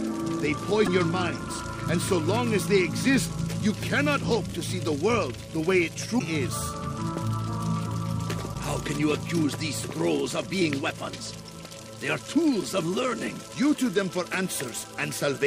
They poison your minds, and so long as they exist, you cannot hope to see the world the way it truly is. How can you accuse these scrolls of being weapons? They are tools of learning. You to them for answers and salvation.